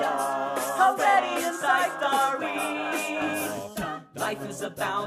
already inside the Life is about